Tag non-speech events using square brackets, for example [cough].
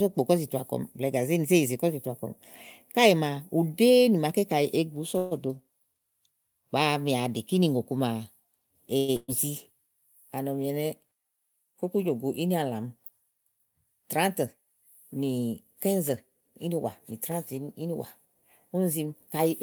zó kpòo kɔ́ zi tùu àwa kɔmiì. blɛ̀ɛ gàzé ni zé yìize kɔ̀ zi tùu àwa kɔmiì káèè maa ùɖèé nì màaké kayi egu ùú sɔɖòo bà mi wa ɖè kínì ùŋò ku maa [hesitation] ù zi ani ɔmi ɛnɛ́ fó kújò gùu ínìàlà ɔmi trããtɛ nì kínzɛ̀ ínìwà ínìwà nì trããtɛ̀ ínìwà úni zimi kayi